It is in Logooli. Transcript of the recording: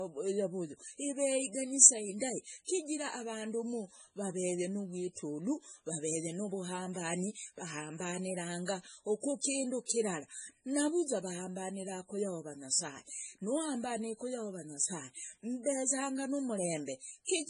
rya vuyu ive iganisa indahi kijira avandumu vaveye nuvwitulu vaveye nuvuhambani vahambaniranga kukindu kirara navuza vahambanira kuyahova nyasaye. nuhambanii kuyahova nyasaye mmbezanga numrembe kijira